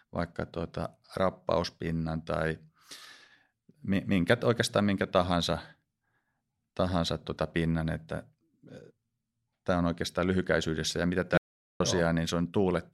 vaikka tuota rappauspinnan tai minkä, oikeastaan minkä tahansa, tahansa tuota pinnan, että tämä on oikeastaan lyhykäisyydessä ja mitä tärkeintä tosiaan, joo. niin se on tuulettuva